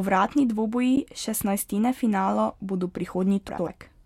Povratni dvoboji šestnajstine finala bodo prihodnji torek.